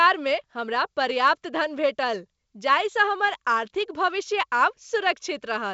हमरा पर्याप्त धन भेटल जाहिसँ हमर आर्थिक भविष्य आब सुरक्षित रहत।